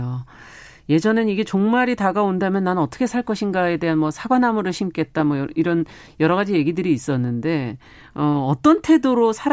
예전엔 이게 종말이 다가온다면 난 어떻게 살 것인가에 대한 뭐 사과나무를 심겠다 뭐 이런 여러 가지 얘기들이 있었는데 어 어떤 태도로 살아야